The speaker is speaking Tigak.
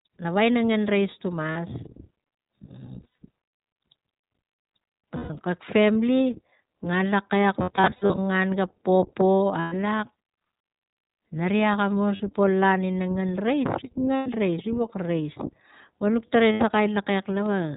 nak vagai ina ngen reis as kisang kak femili riga lakek lo ngan ga popo alak neri akamus po lan ina ngen reis. Rik ngen reis, rik vuk reis vo nuk tarai sakai